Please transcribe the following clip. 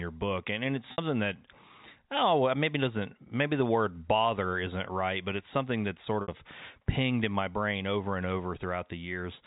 your book. And, and it's something that, oh, maybe doesn't, maybe the word bother isn't right, but it's something that's sort of pinged in my brain over and over throughout the years.